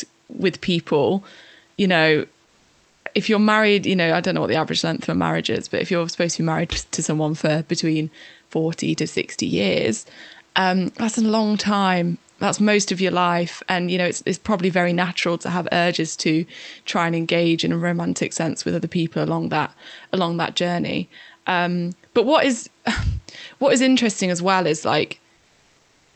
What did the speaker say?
with people, you know, if you're married, you know, I don't know what the average length of a marriage is, but if you're supposed to be married to someone for between 40 to 60 years, um, that's a long time. That's most of your life. And, you know, it's, it's probably very natural to have urges to try and engage in a romantic sense with other people along that, along that journey. Um, but what is, what is interesting as well is like